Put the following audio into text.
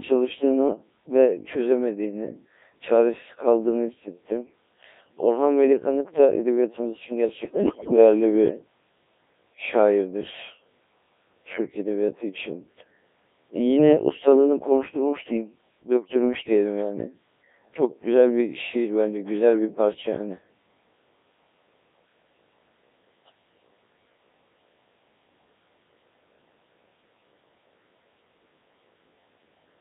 çalıştığını ve çözemediğini, çaresiz kaldığını hissettim. Orhan Veli Kanık da edebiyatımız için gerçekten çok değerli bir şairdir. Türk edebiyatı için. E, Yine ustalığını konuşturmuş diyeyim. Döktürmüş diyelim yani. Çok güzel bir şiir bence. Güzel bir parça yani.